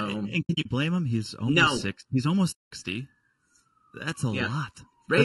Not, and can you blame him he's almost no. six he's almost 60 that's a yeah. lot. Raise